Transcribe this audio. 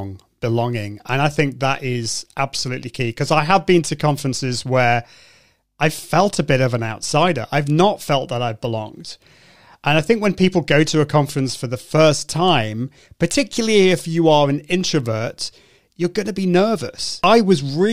belonging and i think that is absolutely key because i have been to conferences where i felt a bit of an outsider i've not felt that i've belonged and I think when people go to a conference for the first time, particularly if you are an introvert, you're going to be nervous. I was really